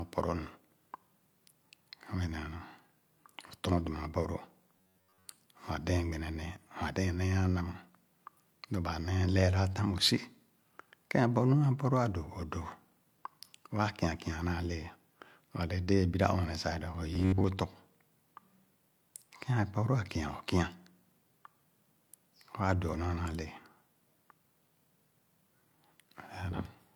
pɔrɔ nu. Ké m dá o'tɔɔn dum abɔlõõ. Nwadɛ̃ɛ̃n gbene nẽẽ, nwadɛ̃ɛ̃n nẽẽ a´namah, lõ ba nee lɛɛra tãm, o´si. Nua bɔ lõõ a´dõõ, o´dõõ, waa kia kia zina lee. Lõ a´le dẽẽ ẽ bira ɔɔneh sah é dɔ´a, o´yii bu o´tɔ, kẽn abɔlõõ a ´kia, c´kia. Wãa dõõ nu a´naa lee kpããn nam ´